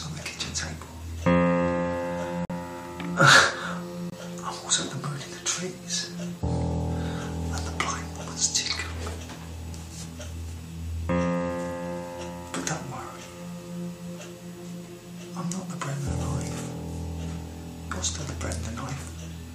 on the kitchen table. I'm also the bird in the trees and the blind woman's teacup. But don't worry, I'm not the bread and the knife. You're still the bread and the knife.